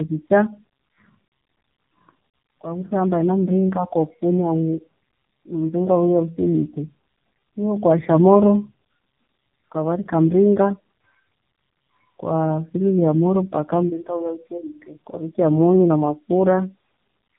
kindokicha kuaithamba hena mringi kwafunya minga uyauchujike iho kwaashamuro kwa varika mringa kuafililia moro mpaka mringa uya uchemka kwavikia munyu na mafura